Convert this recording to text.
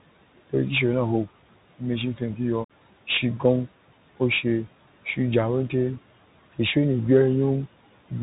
eyo shiso na hou eme shin hwenkiyo shigon oshe oshe so jawinte kesoni gweyom